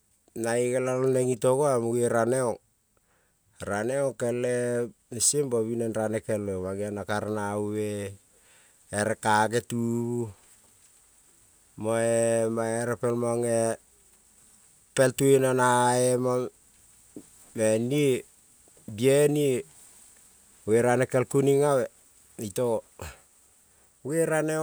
nane nelalone itogo mune raneon kel sembe bo binen rane kel be mangeon na kare rabu me ere kage tubu moe mane, bere pelmonge pel tueno na e bie nie mune rane ke kunin abe itog mune raneong